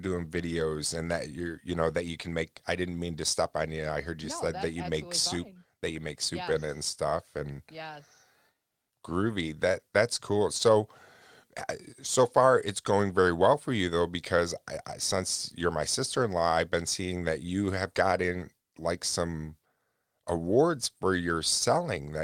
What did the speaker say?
doing videos and that you're, you know, that you can make I didn't mean to stop on you. I heard you no, said that you make soup, fine. that you make soup yes. in it and stuff and Yes. Groovy. That that's cool. So uh, so far it's going very well for you though because I, I, since you're my sister-in-law i've been seeing that you have gotten like some awards for your selling that